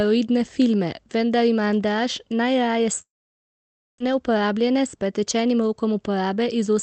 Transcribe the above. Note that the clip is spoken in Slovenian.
polaroidne filme, vendar ima Andraž najraje neuporabljene s pretečenim rokom uporabe iz